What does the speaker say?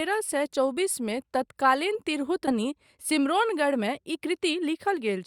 तेरह सए चौबीसमे तत्कालिन तिरहुत राजधानी सिम्राैनगढ़मे ई कृति लिखल गेल